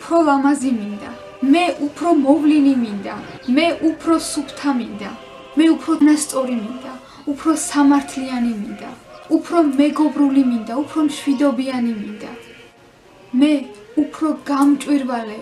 უფრო ლამაზი მინდა. მე უფრო მოვლინი მინდა. მე უფრო სუფთა მინდა. მე უფრო თანასწორი მინდა. უფრო სამართლიანი მინდა. უფრო მეგობრული მინდა, უფრო მშვიდობიანი მინდა. მე უფრო გამჭვირვალე,